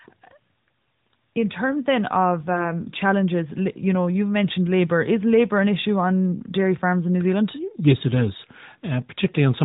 in terms then of um, challenges, you know, you've mentioned labour. Is labour an issue on dairy farms in New Zealand? Yes, it is, uh, particularly on some